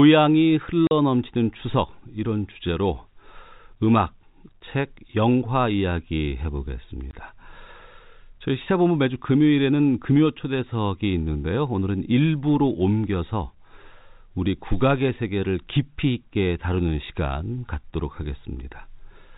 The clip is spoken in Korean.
교양이 흘러넘치는 추석 이런 주제로 음악, 책, 영화 이야기 해보겠습니다. 저희 시사본부 매주 금요일에는 금요 초대석이 있는데요. 오늘은 일부로 옮겨서 우리 국악의 세계를 깊이 있게 다루는 시간 갖도록 하겠습니다.